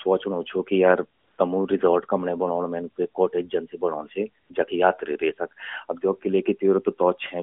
स्वोचणू छओ कि यार तमू रिसॉर्ट कमण्ये कणौंण मैन। कॉटेज जन सि बणौण छे। जख यात्रि रे सक। अब द्योख किले कि त्योरु तौ छें